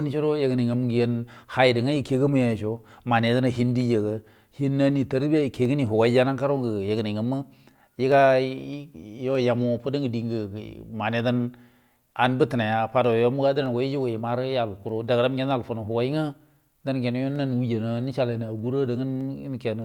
ngaco gudo cinai ikegenai co maney hin diyyaco hin ni run tarbia hinjar nan tigaro hinja yigai i yo yumingi fudi dingi manai dan di tinaiya fadowo de maro dal ya yengi fudu lo gai yen dan yen nan wul yeri yen acadanino abi yen